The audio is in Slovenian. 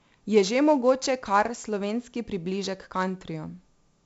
Je že mogoče kar slovenski približek kantriju.